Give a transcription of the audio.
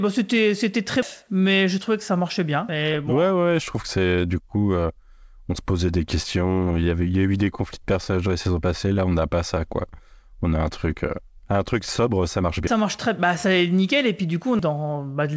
bon c'était c'était très bref, mais je trouvais que ça marchait bien. Ouais ouais, je trouve que c'est du coup on se posait des questions. Il y avait, il y a eu des conflits de personnages dans les saisons passées. Là, on n'a pas ça, quoi. On a un truc. Un truc sobre, ça marche bien. ça marche très. Bah, ça est nickel. Et puis, du coup, on bah, de